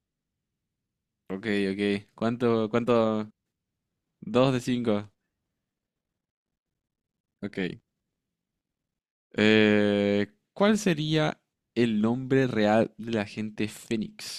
Ok, ok. ¿Cuánto, cuánto? Dos de cinco. Ok. Eh, ¿cuál sería el nombre real de la gente Fénix?